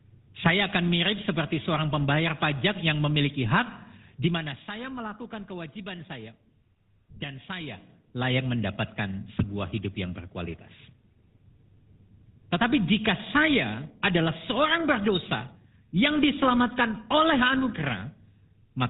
Saya akan mirip seperti seorang pembayar pajak yang memiliki hak di mana saya melakukan kewajiban saya dan saya layak mendapatkan sebuah hidup yang berkualitas. Tetapi jika saya adalah seorang berdosa yang diselamatkan oleh anugerah,